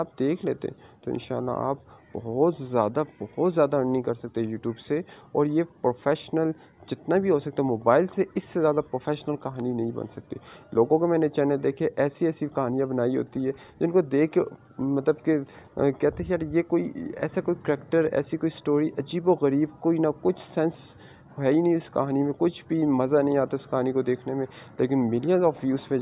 आप देख लेते तो इन आप बहुत ज़्यादा बहुत ज़्यादा अर्निंग कर सकते हैं यूट्यूब से और ये प्रोफेशनल जितना भी हो सकता है मोबाइल से इससे ज़्यादा प्रोफेशनल कहानी नहीं बन सकती लोगों को मैंने चैनल देखे ऐसी ऐसी कहानियाँ बनाई होती है जिनको देख मतलब कि कहते हैं यार ये कोई ऐसा कोई करेक्टर ऐसी कोई स्टोरी अजीब व गरीब कोई ना कुछ सेंस है ही नहीं इस कहानी में कुछ भी मज़ा नहीं आता उस कहानी को देखने में लेकिन मिलियंस ऑफ व्यूज़ पे